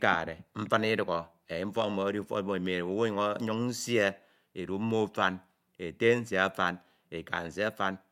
nkade, mfina idakhọ enh ufọk mmo oro edi ufọf emi mi edide nyuñ nsie edu mmo afan, ete nise afan eka nsie afan,